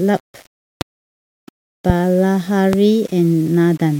Bilahari and Nandan